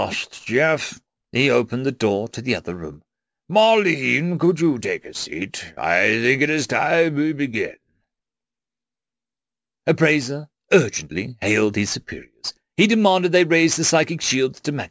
asked, Jeff. He opened the door to the other room. Marlene, could you take a seat? I think it is time we begin. Appraiser urgently hailed his superiors. He demanded they raise the psychic shields to